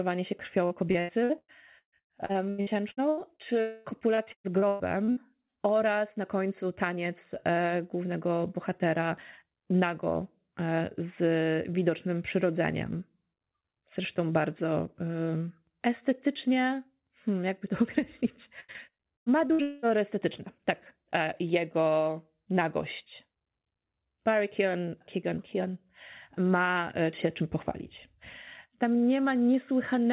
się krwią kobiety e, miesięczną, czy kopulacja z grobem oraz na końcu taniec e, głównego bohatera nago E, z widocznym przyrodzeniem. Zresztą bardzo e, estetycznie, hmm, jakby to określić, ma duże walory estetyczne. Tak, e, jego nagość. Barry Keon, Keegan Keon ma się czym pochwalić. Tam nie ma niesłychanego